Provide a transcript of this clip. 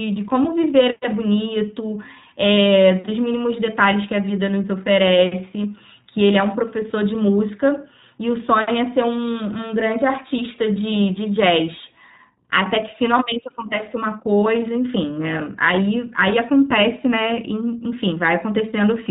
de como viver é bonito, é, dos mínimos detalhes que a vida nos oferece, que ele é um professor de música e o sonho é ser um, um grande artista de, de jazz. Até que finalmente acontece uma coisa, enfim, né? Aí, aí acontece, né? Em- Enfim, vai acontecendo o